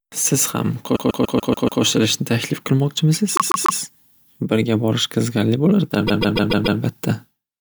Siz ham qo'shilishni taklif qilmoqchimisiz birga borish qiziqarli bo'lardi albatta.